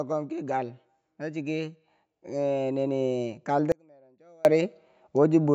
tokang ki gal no chiki eh nini kalti wori wo chi bo